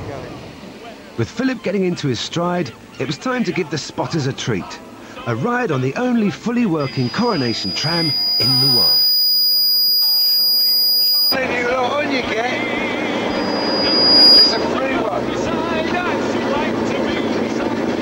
With Philip getting into his stride, it was time to give the spotters a treat. A ride on the only fully working Coronation tram in the world. Come on in, you lot, on you get. It's a free one.